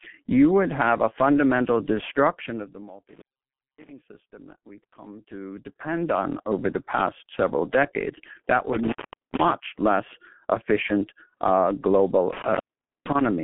you would have a fundamental destruction of the multilateral system that we've come to depend on over the past several decades. That would much less efficient uh, global economy.